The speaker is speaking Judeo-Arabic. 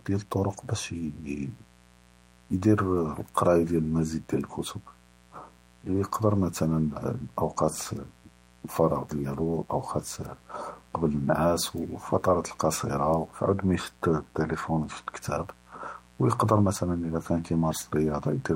קיאס טרוק באש ייי יידיר קראיה דיאל מזיד תיאל כתב יידר מתלה אוקאת אלפראג’ דיאלוהו אוקאת קבל אלנעאס ו פירות לקצרה ו פי עווד מאישד טלפון אישד כתאב ו יידר מתלה אלא כאן כא ימארס ריאצה יידיר